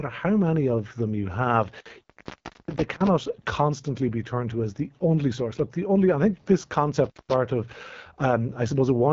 how many many of them you have, cannot constantly be turned to as the only source. Look, the only I think this concept part of, um, I suppose, a